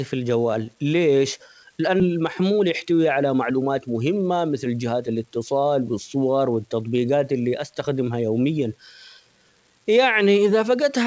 الجوال ليش؟ لأن المحمول يحتوي على معلومات مهمة مثل: جهات الإتصال ،والصور ، والتطبيقات اللي استخدمها يوميا، يعني إذا فقدت